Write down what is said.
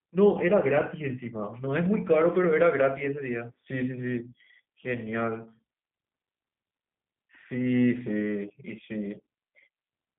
No, era gratis encima, no es muy caro, pero era gratis ese día. Sí, sí, sí, genial. Sí, sí, y sí.